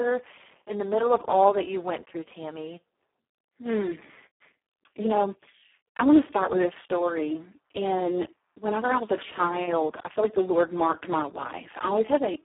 in the middle of all that you went through, Tammie? Hmm. You know, I want to start with this story in whenever I was a child, I feel like the Lord marked my life. I always had a,